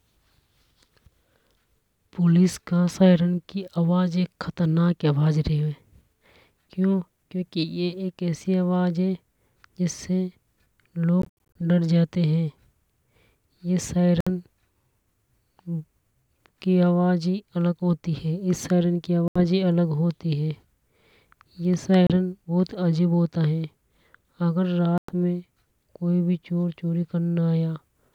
पुलिस का सायरन की आवाज एक खतरनाक आवाज रेवे क्यों। क्योंकि यह एक ऐसी आवाज है जिससे लोग डर जाते है। यह सायरन की आवाज ही अलग होती है। इस सायरन की आवाज ही अलग होती है। यह सायरन बहुत ही अजीब होता है। अगर रात में कोई भी चोर चोरी करने आया